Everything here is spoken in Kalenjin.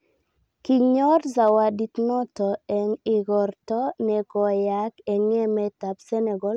Kinyoor Zawadit noto eng' igorta ne koyaak eng' emet ab Senegal